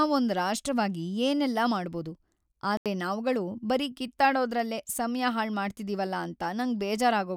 ನಾವೊಂದ್ ರಾಷ್ಟ್ರವಾಗಿ ಏನೆಲ್ಲಾ ಮಾಡ್ಬೋದು, ಆದ್ರೆ ನಾವ್ಗಳು ಬರೀ ಕಿತ್ತಾಡೋದ್ರಲ್ಲೇ ಸಮಯ ಹಾಳ್‌ ಮಾಡ್ತಿದೀವಲ ಅಂತ ನಂಗ್ ಬೇಜಾರಾಗೋಗಿದೆ.